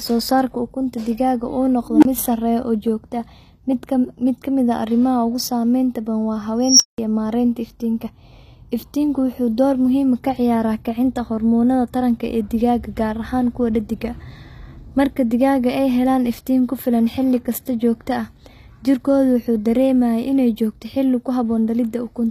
wax-soo-saarka ukunta digaagga uu noqdo mid sarreeya oo joogto ah, mid ka mid ah arrimaha ugu saameynta badan waa habeynta iyo maaraynta iftiinka. Iftiinku wuxuu door muhiim ah ka ciyaaraa kicinta hormoonnada taranka ee digaagga, gaar ahaan kuwa dheddigga ah. Marka digaagga ay helaan iftiin ku filan oo xilli kasta joogto u ah, jirkooda wuxuu dareemayaa in ay joogto xilli ku habboon dhalidda ukunta,